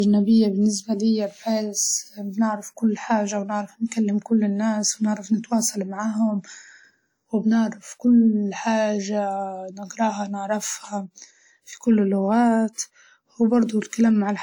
الأجنبية بالنسبة ليا بحيس نعرف كل حاجة ونعرف نكلم كل الناس ونعرف نتواصل معاهم، وبتعرف كل حاجة نقراها نعرفها في كل اللغات وبرضه الكلام مع